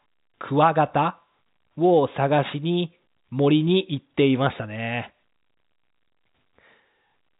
クワガタを探しに森に行っていましたね。